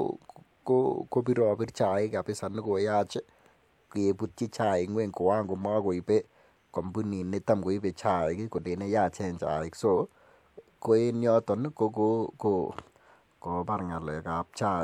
kobirobir chaik kabisa nekoyaach I kebutyi chaik kweny Koran komokoibe kompunit netamkoibe chaik kolelen yachen chaik, ko en yoton kokobar ngalekab chaik